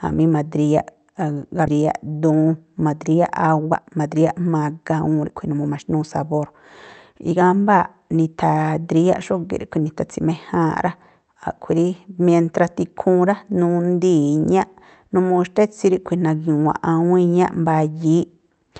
Jamí ma̱dríyáꞌ ma̱dríyáꞌ duun, ma̱dríyáꞌ áwáꞌ, ma̱dríyáꞌ mágá awúún ríꞌkhui̱, numuu maxnúú sabór. Nigámbáa̱ nithadríyáꞌ xógíꞌ ríꞌkhui̱, nithatsi̱méjáánꞌ rá, a̱ꞌkhui̱ rí mientra tikhuun rá, nundii̱ iñáꞌ, numuu xtá etsi ríꞌkhui, nagi̱wa̱nꞌ awúún iñáꞌ mbayííꞌ,